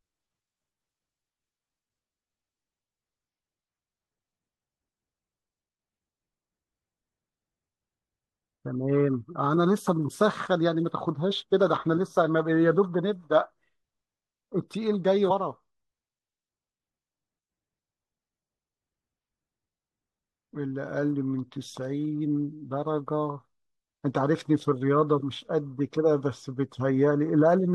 تمام انا لسه بنسخن يعني ما تاخدهاش كده ده احنا لسه ما ب- يا دوب بنبدا التقيل جاي ورا اللي اقل من 90 درجه انت عارفني في الرياضه مش قد كده بس بتهيالي اللي اقل